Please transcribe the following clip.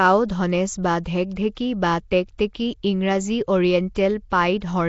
কাও ধনেশ বা ঢেকঢেকী বা টেকটেকী ইংৰাজী অ'ৰিয়েণ্টেল পাইড